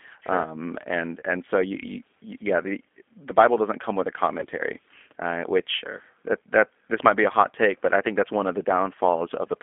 Sure. Um, and and so you, you yeah the the Bible doesn't come with a commentary uh, which sure. that that this might be a hot take, but I think that's one of the downfalls of the